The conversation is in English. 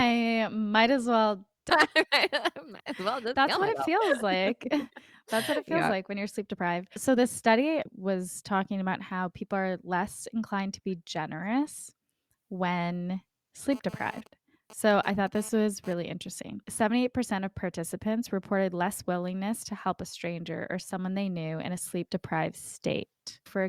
I might as well well, That's what it feels like. That's what it feels yeah. like when you're sleep deprived. So, this study was talking about how people are less inclined to be generous when sleep deprived. So, I thought this was really interesting. 78% of participants reported less willingness to help a stranger or someone they knew in a sleep deprived state. For